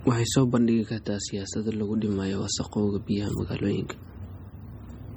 Waxay soo bandhigi kartaa siyaasado lagu dhimayo wasakhowga biyaha magaalooyinka.